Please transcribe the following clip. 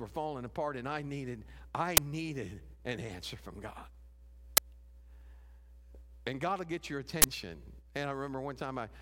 were falling apart and I needed, I needed an answer from God. And God will get your attention. And I remember one time I